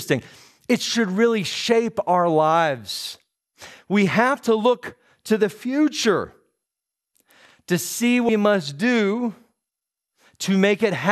It should really shape our lives. We have to look to the future to see we must do to make it